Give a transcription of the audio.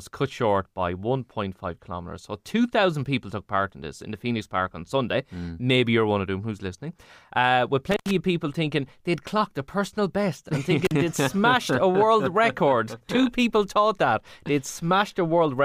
was cut short by 1.5 kilometres. So 2,000 people took part in this in the Phoenix Park on Sunday. Mm. Maybe you're one of them who's listening. Uh, with plenty of people thinking they'd clocked a personal best and thinking they'd smashed a world record. Two people thought that. They'd smashed a world